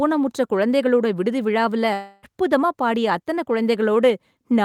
ஊனமுற்ற குழந்தைங்களோட விடுதி விழாவுல, அற்புதமா பாடிய அத்தன குழந்தைகளோடு